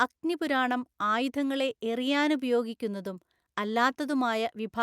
അഗ്നി പുരാണം ആയുധങ്ങളെ എറിയാനുപയോഗിക്കുന്നതും അല്ലാത്തതുമായ